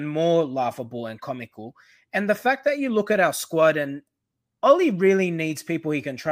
more laughable and comical. And the fact that you look at our squad and Ollie really needs people he can